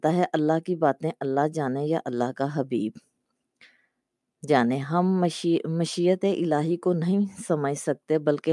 ہے اللہ کی باتیں اللہ جانے یا اللہ کا حبیب جانے ہم مشیت الہی کو نہیں سمجھ سکتے بلکہ